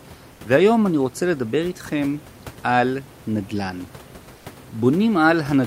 והיום אני רוצה לדבר איתכם על נדל"ן. בונים על